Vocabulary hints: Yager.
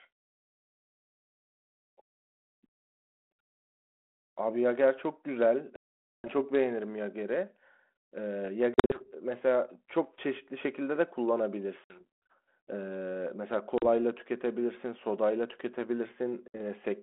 Abi Yager çok güzel. çok beğenirim Yager'i. Ee, Yager'i mesela çok çeşitli şekilde de kullanabilirsin. Ee, mesela kolayla tüketebilirsin, sodayla tüketebilirsin, e, sek